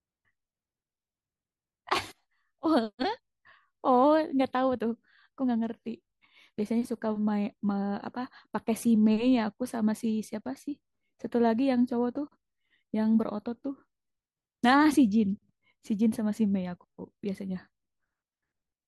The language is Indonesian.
Oh, heeh. oh, nggak tahu tuh. Aku nggak ngerti. biasanya suka mai- me- apa pakai si Mei ya aku sama si siapa sih satu lagi yang cowok tuh yang berotot tuh nah si Jin si Jin sama si Mei aku biasanya